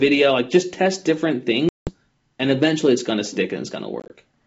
video. Like just test different things and eventually it's going to stick and it's going to work.